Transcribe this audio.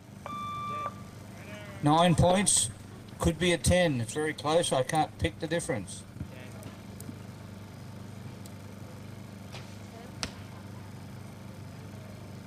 Nine points, could be a 10. It's very close. I can't pick the difference.